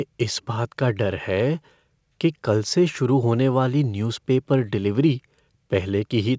इस बात का डर है कि कल से शुरू होने वाली न्यूज़ पेपर डिलीवरी पहले की ही